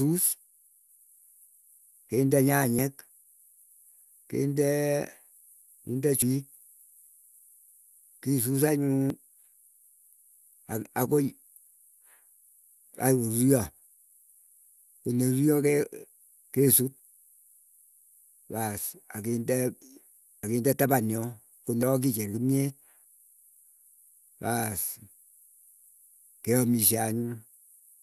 kinde nyanyek kindee, kinde chumbik. Kisus anyuun ak akoi ai koruryo konyeruryo ke kesut paas akinde akinde tapan yoo konerok kicher kimyet paas keamisye anyun.